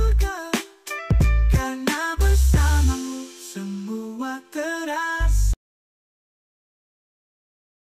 surga